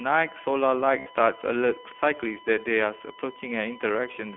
night solar light studs alert cyclists that they are approaching an interaction